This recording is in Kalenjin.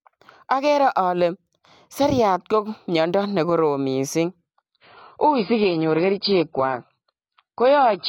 akere ale seriat ko miondo ne korom mising, ui si kenyor kerichekwak ,koyoche